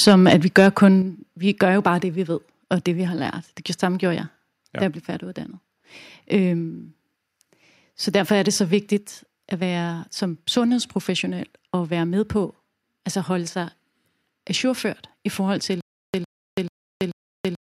at vi gør kun, vi gør jo bare det, vi ved, og det, vi har lært. Det samme gjorde jeg, ja. da jeg blev færdiguddannet. Øhm, så derfor er det så vigtigt at være som sundhedsprofessionel og være med på, altså holde sig ajourført i forhold til,